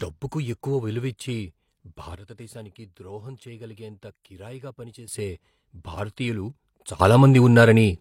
డబ్బుకు ఎక్కువ విలువిచ్చి, భారతదేశానికి ద్రోహం చేయగలిగేంత కిరాయిగా పనిచేసే భారతీయులు చాలా మంది ఉన్నారని